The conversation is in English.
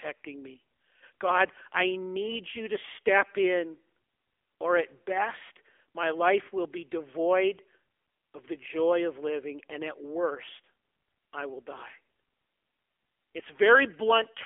protecting me. God, I need you to step in, or at best, my life will be devoid of the joy of living, and at worst, I will die. It's very blunt